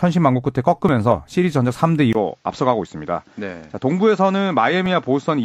천신만고 끝에 꺾으면서 시리즈 전적 3대 2로 앞서가고 있습니다. 네. 자, 동부에서는 마이애미와 보스턴